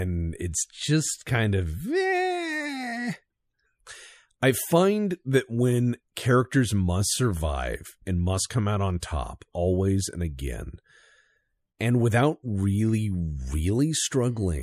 and it's just kind of. Eh, I find that when characters must survive and must come out on top always and again, and without really, really struggling